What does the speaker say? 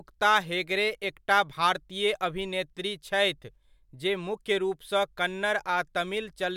संयुक्ता हेगड़े एकटा भारतीय अभिनेत्री छथि जे मुख्य रूपसँ कन्नड़ आ तमिल